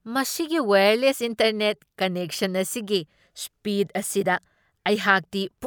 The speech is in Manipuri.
ꯃꯁꯤꯒꯤ ꯋꯥꯌꯔꯂꯦꯁ ꯏꯟꯇꯔꯅꯦꯠ ꯀꯅꯦꯛꯁꯟ ꯑꯁꯤꯒꯤ ꯁ꯭ꯄꯤꯗ ꯑꯁꯤꯗ ꯑꯩꯍꯥꯛꯇꯤ